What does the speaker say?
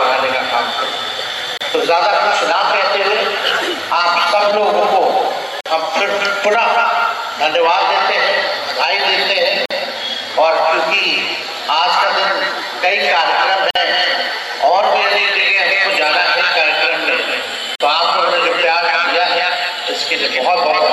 बढ़ाने का काम करें तो ज़्यादा कुछ ना कहते हुए आप सब लोगों को हम फिर पुनः धन्यवाद देते हैं बधाई देते हैं और क्योंकि आज का दिन कई कार्यक्रम है और मेरे लिए हमको जाना है कार्यक्रम में तो आप लोगों ने जो प्यार किया है इसके लिए बहुत बहुत